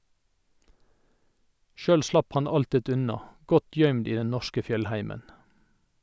Sjølv slapp han alltid unna, godt gøymd i den norske fjellheimen.